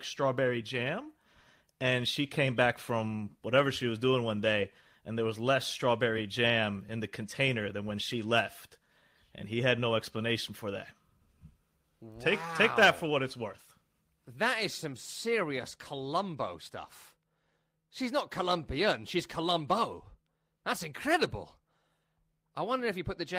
strawberry jam, and she came back from whatever she was doing one day, and there was less strawberry jam in the container than when she left, and he had no explanation for that. Take take that for what it's worth. That is some serious Columbo stuff. She's not Colombian, she's Columbo. That's incredible. I wonder if you put the jam